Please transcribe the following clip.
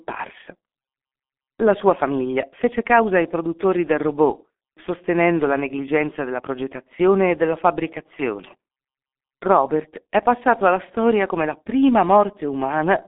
scomparsa. La sua famiglia fece causa ai produttori del robot, sostenendo la negligenza della progettazione e della fabbricazione. Robert è passato alla storia come la prima morte umana